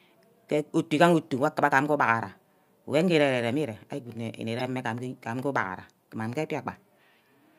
utu igaha ohu wor akiba amin ke ubaghara nwege ere-rem ire nireme ga ke ubaghara, ke biakpan